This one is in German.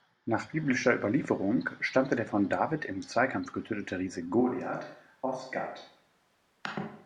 Nach biblischer Überlieferung stammte der von David im Zweikampf getötete Riese Goliat aus Gat.